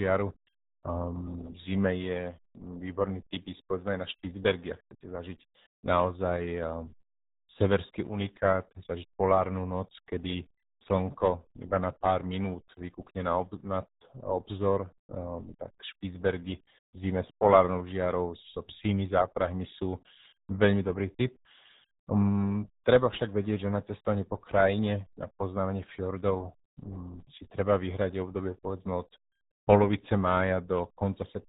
žiaru. Ehm, v zime je hm, výborný typ ísť povedzme na Špicbergy, ak chcete zažiť naozaj severský unikát, zažiť polárnu noc, kedy slnko iba na pár minút vykúkne na ob, nad obzor, um, tak Špicbergy v zime s polárnou žiarou, so psími záprahmi sú veľmi dobrý typ. Um, mm, treba však vedieť, že na cestovanie po krajine, na poznávanie fjordov um, si treba vyhrať obdobie povedzme od polovice mája do konca